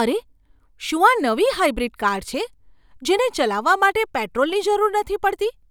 અરે! શું આ નવી હાઇબ્રિડ કાર છે, જેને ચલાવવા માટે પેટ્રોલની જરૂર નથી પડતી?